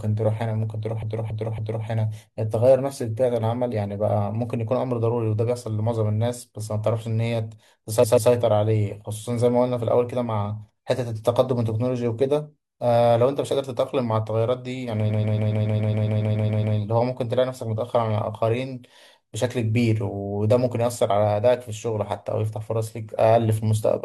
تروح هنا ممكن تروح هنا التغير نفسي في بيئة العمل يعني بقى ممكن يكون امر ضروري وده بيحصل لمعظم الناس بس ما تعرفش ان هي تسيطر عليه خصوصا زي ما قلنا في الاول كده مع حتة التقدم التكنولوجي وكده آه لو انت مش قادر تتأقلم مع التغيرات دي يعني اللي هو ممكن تلاقي نفسك متأخر عن الآخرين بشكل كبير وده ممكن يأثر على أدائك في الشغل حتى أو يفتح فرص ليك أقل في المستقبل